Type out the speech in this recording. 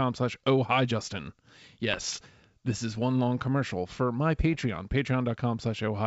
slash Oh Hi Justin. Yes, this is one long commercial for my Patreon, patreon.com slash Oh Hi